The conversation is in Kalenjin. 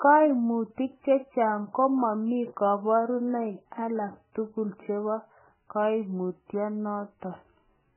koimutik chechang' komomi koborunoik alak tugul chebo koimutioniton.